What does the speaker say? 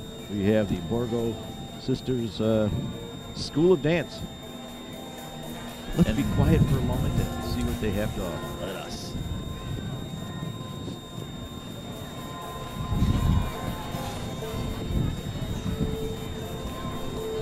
we have the Borgo Sisters uh, School of Dance Let's be quiet for a moment and see what they have to offer. Let us.